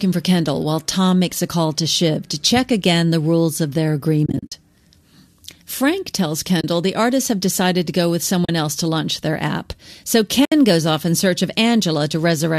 looking for Kendall while Tom makes a call to Shiv to check again the rules of their agreement. Frank tells Kendall the artists have decided to go with someone else to launch their app, so Ken goes off in search of Angela to resurrect